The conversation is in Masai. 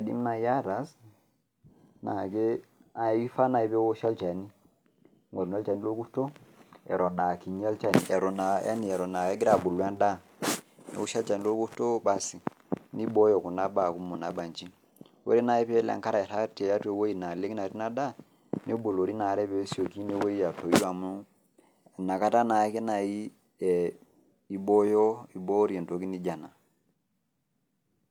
naidim nai ataas, naake kifaa nai pewoshi olchani. Ning'oruni olchani lorkuto eton akinyi olchani, eton ah kegira abulu endaa. Newoshi olchani lorkuto baas niboyo kuna baa kumok nabanji. Ore nai pelo enkare airrag tiatua ewoi naleng natii nadaa, nebolori inaare pesioki inewoi atoyu amu, inakata nake nai ibooyo iboori entoki nijo ena.